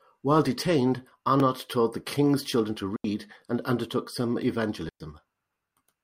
While detained, Arnot taught the king's children to read and undertook some evangelism.